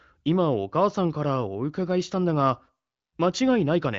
今お母さんからお伺いしたんだが間違いないか